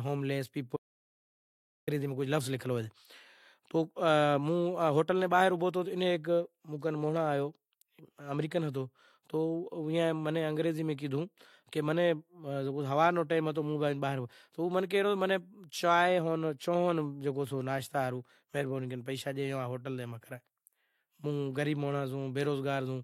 جے غربت نی میں کری سے وڑے موں ہمزوں کہ دنیا نے موٹاں مسئلاں ماں غربت بھی ہیک